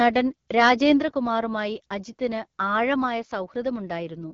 നടൻ രാജേന്ദ്രകുമാറുമായി അജിത്തിന് ആഴമായ സൗഹൃദമുണ്ടായിരുന്നു.